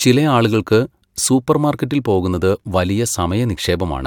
ചില ആളുകൾക്ക്, സൂപ്പർമാർക്കറ്റിൽ പോകുന്നത് വലിയ സമയ നിക്ഷേപമാണ്.